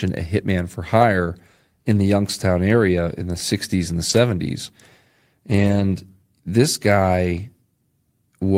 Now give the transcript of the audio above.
a hitman for hire in the Youngstown area in the 60s and the 70s. And this guy